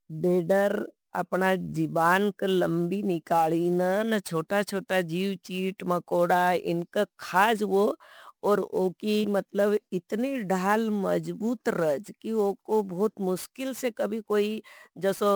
देडर अपना जीबान का लंबी निकाली ना, ना छोटा-छोटा जीव, चीट, मकोडा, इनका खाज वो और ओकी मतलब इतनी ढाल मज़गूत रज। कि ओको बहुत मुष्किल से कभी कोई जैसो